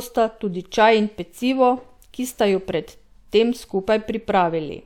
bosta tudi čaj in pecivo, ki sta ju pred tem skupaj pripravili.